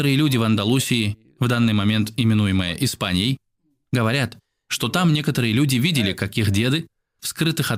люди в Андалусии, в данный момент именуемая Испанией, говорят, что там некоторые люди видели, как их деды в скрытых от